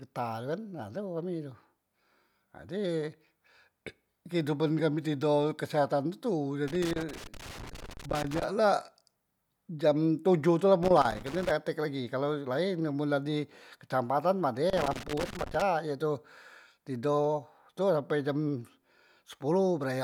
getah tu kan, ha tu kami tu, jadi kehidupan kami tido kesehatan tu jadi banyak la jam tojoh tu la mulai karne dak tek lagi, kalu laen man la di kecamatan ade lampu kan pacak ye tu tido tu sampe jam spoloh balayau